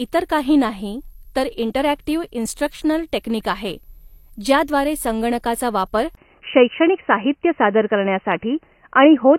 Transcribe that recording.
इतर काही नाही तर इंटरऍक्टिव इंस्ट्रक्शनल टेक्निक आहे ज्याद्वारे संगणकाचा वापर शैक्षणिक साहित्य सादर करण्यासाठी आणि होत